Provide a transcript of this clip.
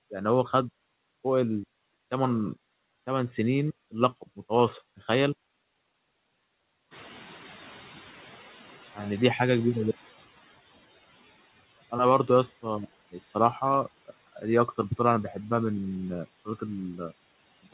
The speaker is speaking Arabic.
يعني هو خد فوق الثمان ثمان سنين اللقب متواصل تخيل يعني دي حاجة كبيرة جدا أنا برضو يا اسطى الصراحة دي أكتر بطولة أنا بحبها من بطولات ال-